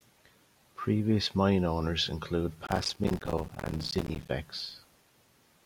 Previous mine owners include Pasminco and Zinifex.